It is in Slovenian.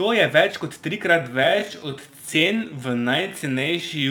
To je več kot trikrat več od cen v najcenejši